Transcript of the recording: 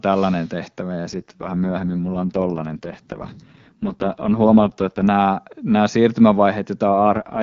tällainen tehtävä ja sitten vähän myöhemmin mulla on tollainen tehtävä. Mutta on huomattu, että nämä, nämä siirtymävaiheet, joita on